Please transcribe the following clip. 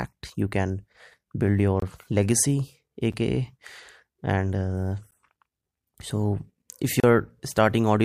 you can build your legacy aka and uh, so if you're starting audio